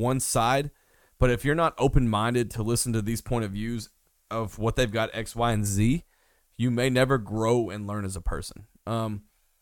one side, but if you're not open minded to listen to these point of views of what they've got X, Y, and Z, you may never grow and learn as a person. Um,